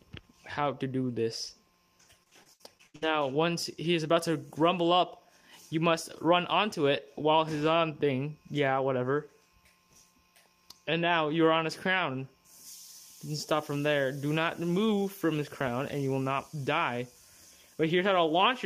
how to do this. Now, once he is about to grumble up, you must run onto it while his on thing. Yeah, whatever. And now you're on his crown. Didn't stop from there. Do not move from his crown and you will not die. But here's how to launch